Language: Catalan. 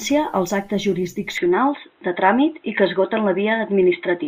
als actes jurisdiccionals, de tràmit i que esgoten la via administrativa.